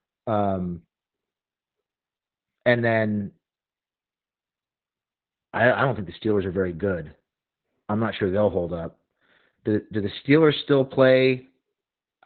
Um, and then I, I don't think the Steelers are very good. I'm not sure they'll hold up. Do, do the Steelers still play?